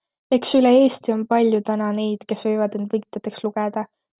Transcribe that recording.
Eks üle Eesti on palju täna neid kes võivad end võitjateks lugeda,